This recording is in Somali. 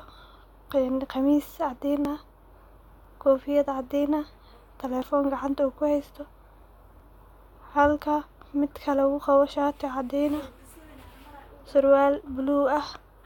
qamiis caadin ah kofiyad caadin ah, talefon uu gacanta uu kuhaysto, waxan arka mid kale oo wato shati caadin ah sarwal blue ah,